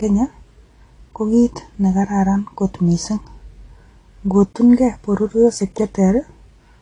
kenya ko kit ne kararan kot missing nkotun gee bororioshek che cheter